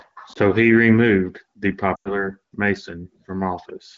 So he removed the popular Mason from office.